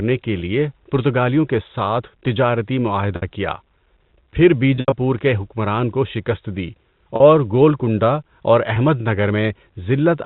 کے لیے پرتگالیوں کے ساتھ تجارتی معاہدہ کیا، پھر بیجاپور کے حکمران کو شکست دی اور گولکنڈہ اور احمد نگر میں ذلت